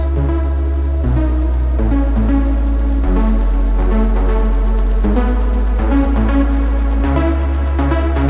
mask.